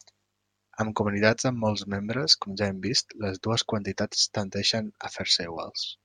Amb comunitats amb molts membres, com ja hem vist, les dues quantitats tendeixen a fer-se iguals.